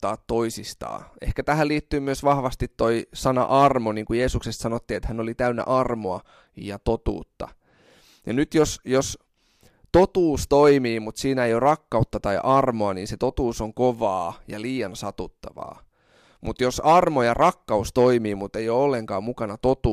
toisistaan. Ehkä tähän liittyy myös vahvasti toi sana armo, niin kuin Jeesuksesta sanottiin, että hän oli täynnä armoa ja totuutta. Ja nyt jos, jos totuus toimii, mutta siinä ei ole rakkautta tai armoa, niin se totuus on kovaa ja liian satuttavaa. Mutta jos armo ja rakkaus toimii, mutta ei ole ollenkaan mukana totuutta,